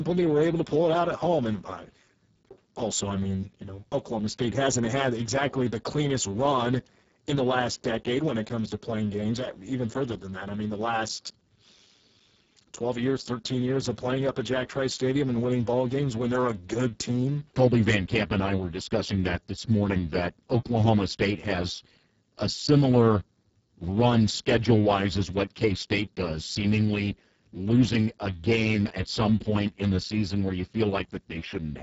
company were able to pull it out at home. And uh, also, I mean, you know, Oklahoma State hasn't had exactly the cleanest run in the last decade when it comes to playing games. Uh, even further than that, I mean, the last 12 years, 13 years of playing up at Jack Trice Stadium and winning ball games when they're a good team. Colby Van Camp and I were discussing that this morning that Oklahoma State has a similar run schedule wise as what K State does, seemingly losing a game at some point in the season where you feel like that they shouldn't